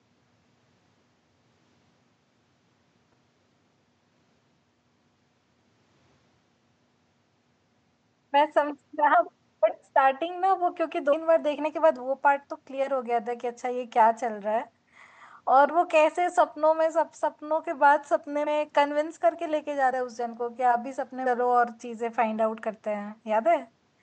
मैं समझ हाँ बट स्टार्टिंग में वो क्योंकि दो तीन बार देखने के बाद वो पार्ट तो क्लियर हो गया था कि अच्छा ये क्या चल रहा है और वो कैसे सपनों में सब सपनों के बाद सपने में कन्विंस करके लेके जाता है उस जन को कि आप भी सपने चलो और चीजें फाइंड आउट करते हैं याद है